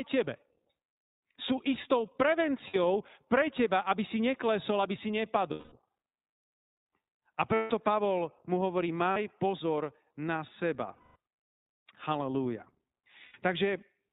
tebe. Sú istou prevenciou pre teba, aby si neklesol, aby si nepadol. A preto Pavol mu hovorí, maj pozor na seba. Halelúja. Takže